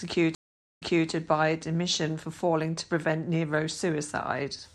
executed by Domitian for failing to prevent Nero's suicide.